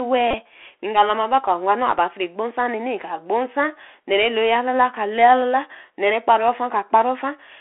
wel we ga lama ba kɔ̃ aba asiri gbo nsa nene ka gbo nsa oheh loi lala ka loi alala oneh okpari ofa k kpari